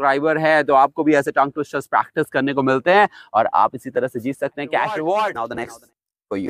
subscriber हैं, तो आपको भी ऐसे tongue twisters practice करने को मिलते हैं, और आप इसी तरह से जीत सकते cash reward. Now the next for you.